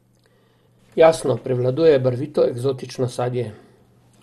Jasno, prevladuje barvito eksotično sadje.